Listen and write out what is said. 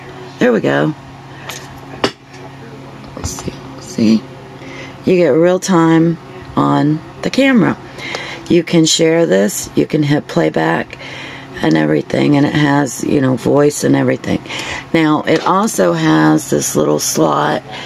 there we go. See? You get real time on the camera. You can share this. You can hit playback and everything. And it has, you know, voice and everything. Now, it also has this little slot